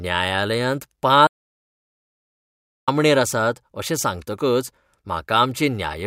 न्यायालयांत पांच लांबणेर आसात अशें सांगतकच म्हाका आमचे न्याय